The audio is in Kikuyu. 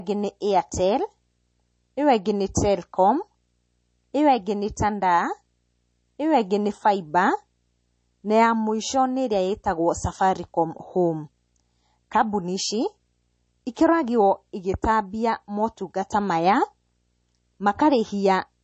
ĩngĩ nĩ airtel, ĩyo ĩngĩ nĩ Telkom, ĩyo ĩngĩ nĩ tandaa, ĩyo ĩngĩ nĩ Faiba na ya mũico nĩ ĩrĩa ĩtagwo Safaricom HOME. Kamboni ici ikoragwo igĩtambia motungata maya makarĩhia